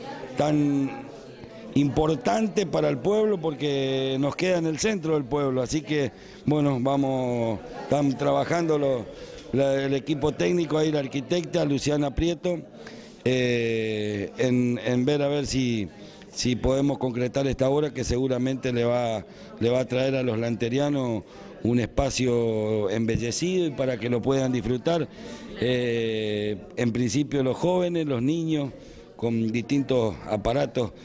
tan importante para el pueblo porque nos queda en el centro del pueblo, así que bueno, vamos, están trabajando el equipo técnico, ahí la arquitecta Luciana Prieto, eh, en, ver a ver si, si podemos concretar esta obra que seguramente le va, le va a traer a los lanterianos un espacio embellecido y para que lo puedan disfrutar, eh, en principio los jóvenes, los niños, con distintos aparatos